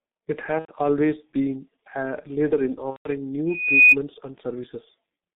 It has always been a leader in offering new treatments and services.